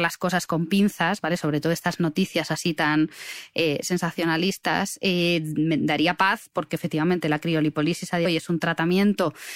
las cosas con pinzas, ¿vale? Sobre todo estas noticias así tan eh, sensacionalistas. Eh, me daría paz porque efectivamente la criolipolisis a día hoy es un tratamiento